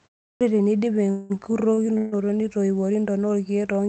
Ore teneidipi enkurokinoto netoipori ntona oorkiek